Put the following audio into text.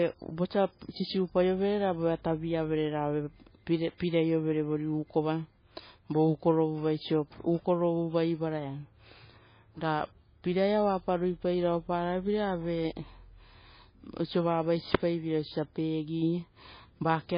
vosia sisupaiovere voea taviavere ra pilai regeriovere vori ukova vo ukorovuvai sopa, ukorovu ivaraia. Ra pilai reaeria oapa ruiparaveira aue oiso va vaisipaiveira osoita osa peggie. vakeara